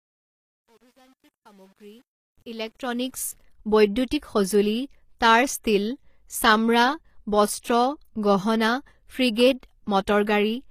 অভিযান্ত্ৰিক সামগ্ৰী, ইলেক্ট্ৰনিকছ, বৈদ্যুতিক সঁজুলি, তাঁৰ, ষ্টীল, চামৰা, বস্ত্ৰ, গহনা, ফ্ৰিগেট, মটৰগাড়ী,